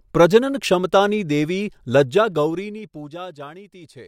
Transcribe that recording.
પ્રજનન ક્ષમતાની દેવી લજ્જા ગૌરીની પૂજા જાણીતી છે.